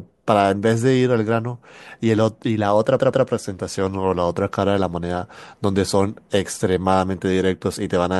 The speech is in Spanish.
para en vez de ir al grano. Y, el, ot- y la otra presentación o la otra cara de la moneda donde son extremadamente directos y te van a